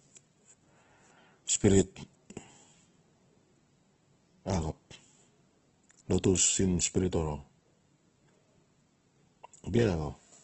spirit axap, lotu siin spirit axau bia axau.